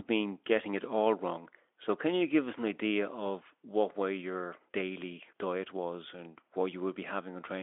been getting it all wrong. So, can you give us an idea of what way your daily diet was and what you would be having on training